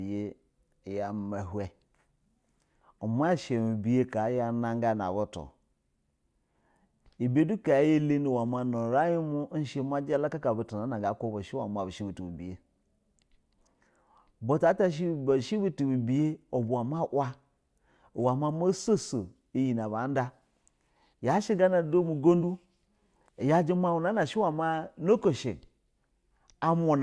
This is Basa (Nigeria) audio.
ma ma hiwn, umasha mubiya ka ya na gana butu, ube du ka ya lani nu urai mu ma jalaka butu na she butu bi ya butu a ta she buto biye aba ma uwa uwa ma ma soso iyi na ba ida yashi gana udo mu gondu yaji mau na shi ma na kasha muna